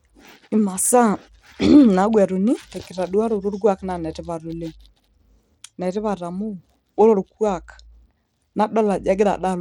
imasaa naguatuni tenkitaduaroto orkuak naa netipat oleng'. Inetipat amu, ore orkuak nadol ajo egira dalotu